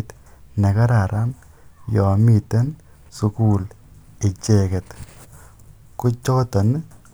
nekararan yoon miten sukul icheket, ko choton